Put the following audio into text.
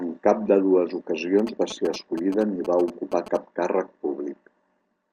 En cap de dues ocasions va ser escollida ni va ocupar cap càrrec públic.